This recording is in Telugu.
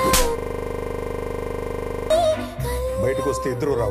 బయటకు వస్తే ఇద్దరు రావాలి